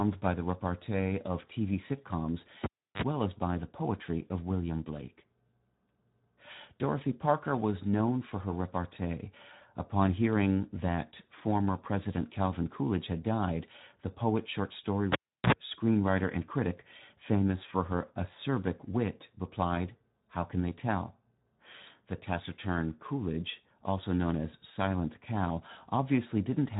by the repartee of TV sitcoms well as by the poetry of William Blake. Dorothy Parker was known for her repartee. Upon hearing that former President Calvin Coolidge had died, the poet, short story screenwriter, and critic, famous for her acerbic wit, replied, How can they tell? The taciturn Coolidge also known as Silent Cal, obviously didn't